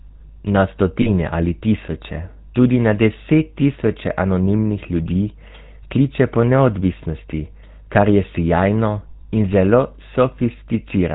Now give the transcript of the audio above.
Na stotine ali tisoče, tudi na desettisoče anonimnih ljudi kliče po neodvisnosti, kar je sijajno in zelo sofisticirano.